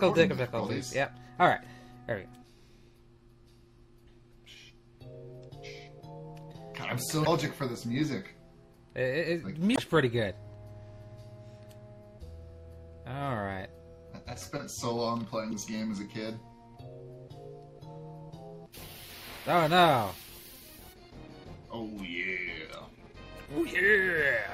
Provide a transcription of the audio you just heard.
difficulties. difficulties. Yep. All right. There we go. God, I'm so nostalgic for this music. It, it, like, music's pretty good. All right. I spent so long playing this game as a kid. Oh no! Oh yeah! Oh yeah!